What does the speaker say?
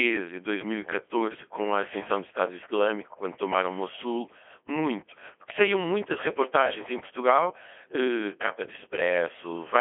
2014, com a ascensão do Estado Islâmico, quando tomaram Mossul, muito. Porque saíam muitas reportagens em Portugal, uh, capa do Expresso, vários